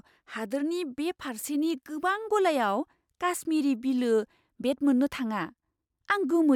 हादोरनि बे फार्सेनि गोबां गलायाव काश्मीरी विलो बेट मोननो थाङा। आं गोमोयो